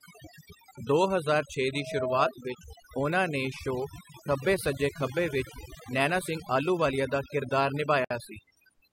ਦੋ ਹਜ਼ਾਰ ਛੇ ਦੀ ਸ਼ੁਰੂਆਤ ਵਿੱਚ ਉਹਨਾਂ ਨੇ ਸ਼ੋਅ ਖੱਬੇ ਸੱਜੇ ਖੱਬੇ ਵਿੱਚ ਨੈਨਾ ਸਿੰਘ ਆਹਲੂਵਾਲੀਆ ਦਾ ਕਿਰਦਾਰ ਨਿਭਾਇਆ ਸੀ।